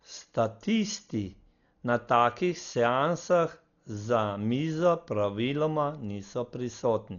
Statisti na takih seansah za mizo praviloma niso prisotni.